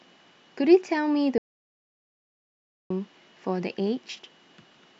could you tell me the Home for the Aged